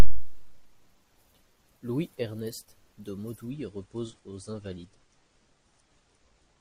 Louis Ernest de Maud'huy repose aux Invalides.